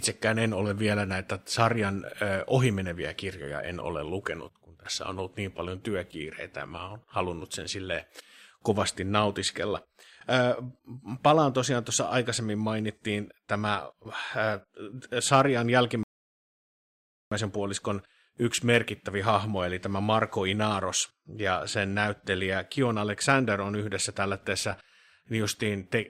itsekään en ole vielä näitä sarjan ö, ohimeneviä kirjoja en ole lukenut, kun tässä on ollut niin paljon työkiireitä. Mä oon halunnut sen sille kovasti nautiskella. Palaan tosiaan tuossa aikaisemmin mainittiin tämä sarjan jälkimmäisen puoliskon yksi merkittävi hahmo, eli tämä Marko Inaros ja sen näyttelijä Kion Alexander on yhdessä tällä tässä justiin te-